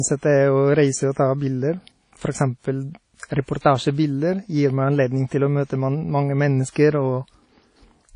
at det å reise og ta bilder, for eksempel d reportasjebilder, gir meg anledning til å møte man mange mennesker og